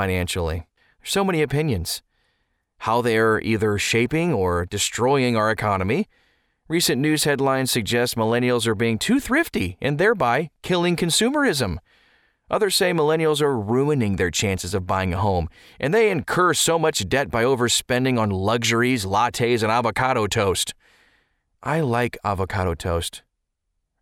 financially? so many opinions. How they're either shaping or destroying our economy. Recent news headlines suggest millennials are being too thrifty and thereby killing consumerism. Others say millennials are ruining their chances of buying a home, and they incur so much debt by overspending on luxuries, lattes, and avocado toast. I like avocado toast,